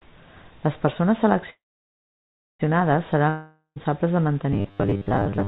Les persones seleccionades seran responsables de mantenir actualitzades les